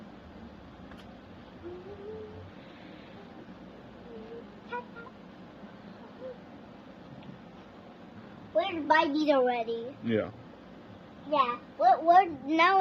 We're by these already. Yeah. Yeah. We're, we're now